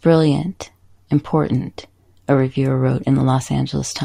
"brilliant, important" a reviewer wrote in the "Los Angeles